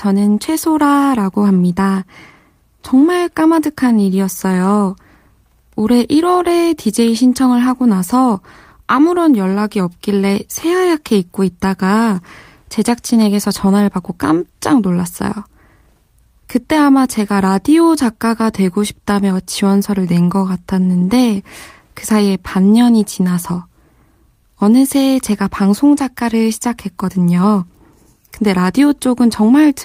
저는 최소라라고 합니다. 정말 까마득한 일이었어요. 올해 1월에 DJ 신청을 하고 나서 아무런 연락이 없길래 새하얗게 입고 있다가 제작진에게서 전화를 받고 깜짝 놀랐어요. 그때 아마 제가 라디오 작가가 되고 싶다며 지원서를 낸 것 같았는데 그 사이에 반년이 지나서 어느새 제가 방송 작가를 시작했거든요. 근데 라디오 쪽은 정말